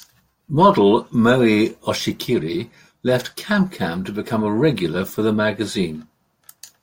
Model Moe Oshikiri left "CanCam" to become a regular for the magazine.